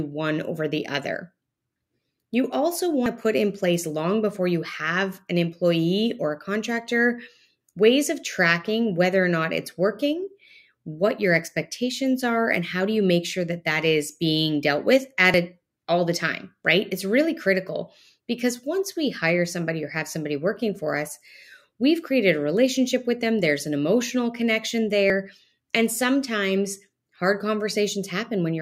one over the other? You also want to put in place long before you have an employee or a contractor ways of tracking whether or not it's working what your expectations are and how do you make sure that that is being dealt with at a, all the time, right? It's really critical because once we hire somebody or have somebody working for us, we've created a relationship with them, there's an emotional connection there, and sometimes hard conversations happen when you're